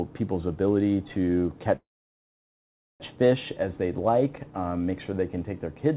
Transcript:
people's ability to catch fish as they'd like, um, make sure they can take their kids